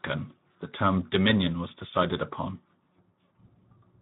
the term 'Dominion' was decided upon.